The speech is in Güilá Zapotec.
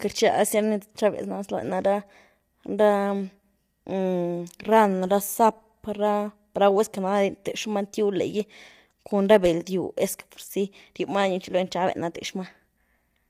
queity rchiglazdia ni nzhabíaz na zlua na ra-ra ran, ra sap', ra brau, es que nadi ntíexrumaa ntiuúl gí cun ra beld dyuú es que purzi ryuhmaa lanyí nyuú chi nxabé na t'iexmaa.